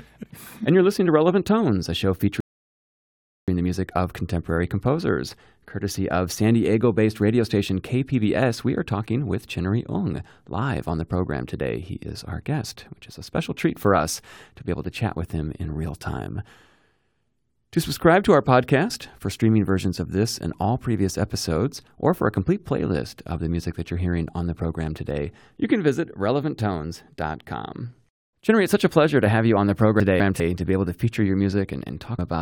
and you're listening to Relevant Tones, a show featuring the music of contemporary composers. Courtesy of San Diego based radio station KPBS, we are talking with Chinary Ung live on the program today. He is our guest, which is a special treat for us to be able to chat with him in real time. To subscribe to our podcast for streaming versions of this and all previous episodes, or for a complete playlist of the music that you're hearing on the program today, you can visit relevanttones.com. Chinary, it's such a pleasure to have you on the program today to be able to feature your music and, and, talk about